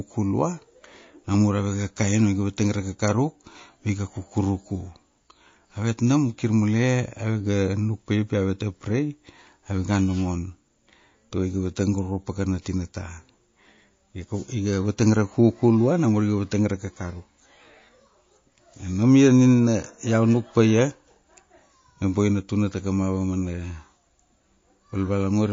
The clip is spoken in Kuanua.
lua, namur avega kaian iga vatang ra kakaruk, io iga kukuruku. Avet nam kirmule ave ga nukpaia pi aveta pray. Avega nongon. Togo iga vatang go raura pakana tinata. Ia ka, iga vatang ra kuku lua, namur iga vatang ra kakaruk. Io nam nina iau nuk paia, io boina tuna ta kama va mana, valvalognor ia